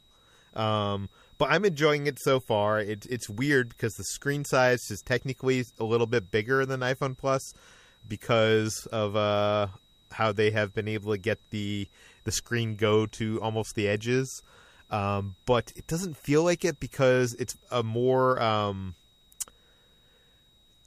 Um, but I'm enjoying it so far. it's weird because the screen size is technically a little bit bigger than iPhone Plus because of uh, how they have been able to get the the screen go to almost the edges. Um, but it doesn't feel like it because it's a more um,